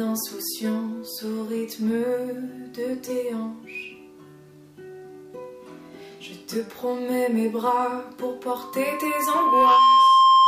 insouciantes au rythme de tes hanches te promets mes bras pour porter tes angoisses.